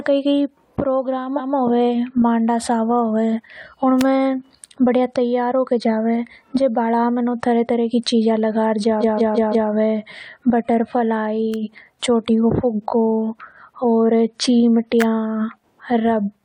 बाला में चिमटियां butterfly clip